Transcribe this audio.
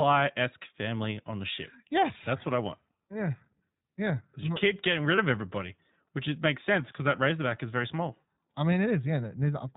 esque family on the ship. Yes. That's what I want. Yeah. Yeah. You keep getting rid of everybody, which is, makes sense because that Razorback is very small. I mean, it is. Yeah. It needs to